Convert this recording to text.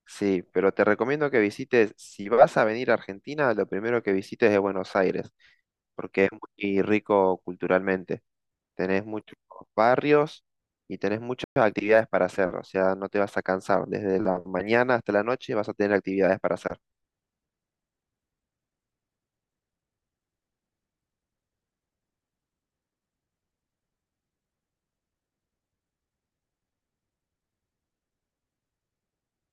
Sí, pero te recomiendo que visites, si vas a venir a Argentina, lo primero que visites es Buenos Aires, porque es muy rico culturalmente. Tenés muchos barrios y tenés muchas actividades para hacer, o sea, no te vas a cansar. Desde la mañana hasta la noche vas a tener actividades para hacer.